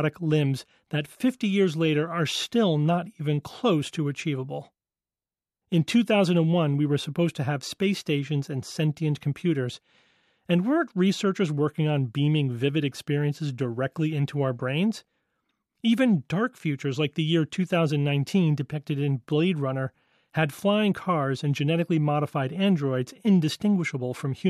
limbs that 50 years later are still not even close to achievable. In 2001, we were supposed to have space stations and sentient computers, and weren't researchers working on beaming vivid experiences directly into our brains? Even dark futures like the year 2019 depicted in Blade Runner had flying cars and genetically modified androids indistinguishable from